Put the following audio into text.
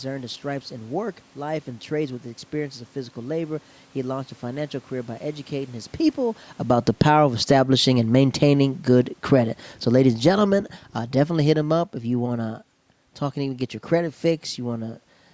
earned his stripes in work, life, and trades with the experiences of physical labor. He launched a financial career by educating his people about the power of establishing and maintaining good credit. So, ladies and gentlemen, uh, definitely hit him up if you want to talk and even get your credit fixed. You want to, it